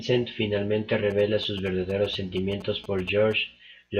Vincent finalmente revela sus verdaderos sentimientos por George lo